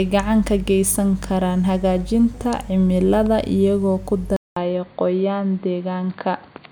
gacan ka geysan karaan hagaajinta cimilada iyagoo ku daraya qoyaan deegaanka.